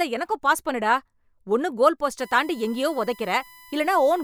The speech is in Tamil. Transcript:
எனக்கும் பாஸ் பண்ணு டா! ஒன்னு கோல்போஸ்டத் தாண்டி எங்கேயோ உதைக்கிற, இல்லன்னா ஓன்